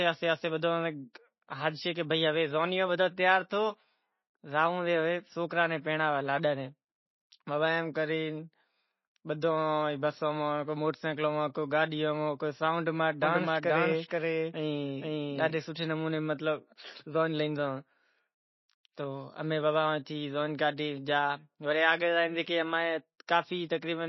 سبھ بدہیں آئے کہ زانیاں تیار تھیو امیں زائے لاڈاں ناں پرنڑائے آواں۔ امیں زائے زان کاڈھے گیا تو آگر زائے امیں